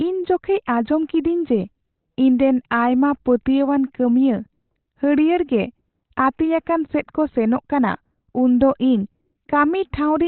ᱤᱧ ᱡᱚᱠᱷᱮᱡ ᱟᱸᱡᱚᱢ ᱠᱤᱫᱟᱹᱧ ᱡᱮ ᱤᱧ ᱨᱮᱱ ᱟᱭᱢᱟ ᱯᱟᱹᱛᱭᱟᱣ ᱟᱱ ᱠᱟᱹᱢᱤᱭᱟᱹ ᱦᱟᱹᱨᱭᱟᱹᱲ ᱜᱮ ᱟᱹᱛᱤᱧᱟᱠᱟᱱ ᱥᱮᱫ ᱠᱚ ᱥᱮᱱᱚᱜ ᱠᱟᱱᱟ ᱩᱱ ᱫᱚ ᱤᱧ ᱠᱟᱹᱢᱤ ᱴᱷᱟᱶᱨᱤᱧ